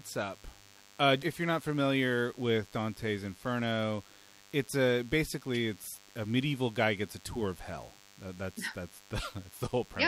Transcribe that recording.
up, uh, if you're not familiar with Dante's Inferno, it's a basically it's a medieval guy gets a tour of hell that's that's the, that's the whole premise.